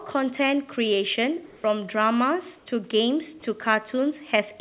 content creation from dramas to games to cartoons has